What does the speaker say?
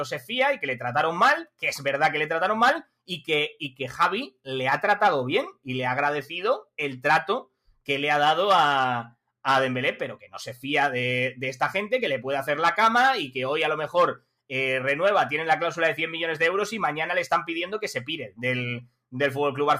se fía y que le trataron mal, que es verdad que le trataron mal, y que, y que Javi le ha tratado bien y le ha agradecido el trato que le ha dado a, a Dembélé, pero que no se fía de, de esta gente, que le puede hacer la cama y que hoy a lo mejor eh, renueva, tiene la cláusula de 100 millones de euros y mañana le están pidiendo que se pire del, del Fútbol Club